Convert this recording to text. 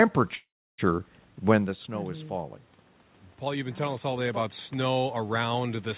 temperature when the snow mm-hmm. is falling. Paul, you've been telling us all day about snow around the